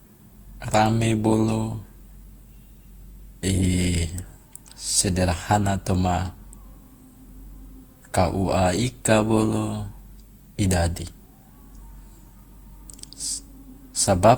rame bolo, i sederhana toma kua ika bolo i dadi, sabab